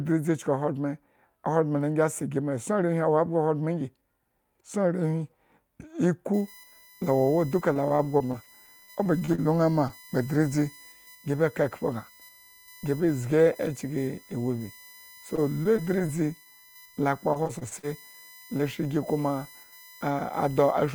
adridzichuku ahogbren a hogbren lo ngi se gi, esson arewhi awo abgo ahogbren ngi, eson, ku, laowowa dukala wo abgo bma, oba gi lu ña mala adridzi gi eba ka ekhpo gna, gi. zgi ecikin eewu bi, so, lu adridzi la kpohwo sosai la shri gi kuma a adaashri omba